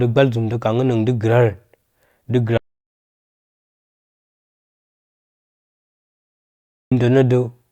də gbal-zɨmtə kangə nəngɨn dɨ girarəng, dɨ gira ɗɨmtə nədə